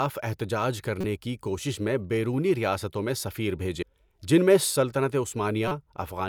احتجاج کرنے کی کوشش میں بیرونی ریاستوں میں سفیر بھیجے، جن میں سلطنت عثمانیہ،